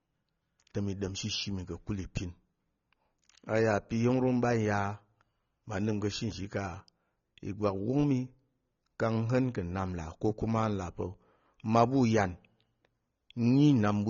Te mi ɗa̱mshi ishi mi ka̱kul ipin a ya pa̱ iro mɓa nya mma nəm ka̱she nzhi ka ìgwak wong mi kang n gha̱n ka̱ nnap nlà ko kuma nlà pa̱ mmaɓu uyan nyi nnap ɓu